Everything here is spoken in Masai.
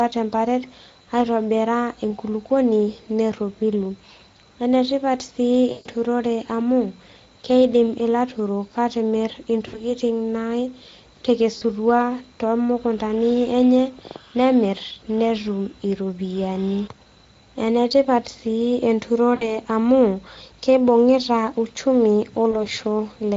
temparet aitobira enkulukuoni neropilu . Enetipat sii enturore amu keidim ilaturok atimir ntokitin naikesutua toomukuntani enye , nemir netum iropiyiani . Enetipat sii enturore amu kibungita uchumi olosho